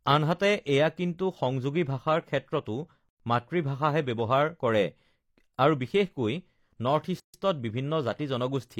আনহাতে ugh এয়া কিন্তু সংযোগী ভাষাৰ ক্ষেত্ৰতো মাতৃভাষাহে ব্য়ৱহাৰ ব্যৱহাৰ কৰে আৰু বিশেষকৈ নৰ্থ ইষ্টত বিভিন্ন জাতি জনগোষ্ঠীয়ে